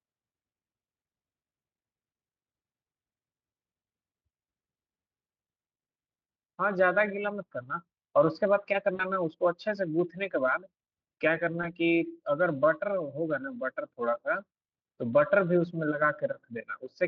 हाँ ज्यादा गीला मत करना और उसके बाद क्या करना ना उसको अच्छे से गूथने के बाद क्या करना कि अगर बटर होगा ना बटर थोड़ा सा तो बटर भी उसमें लगा के रख देना उससे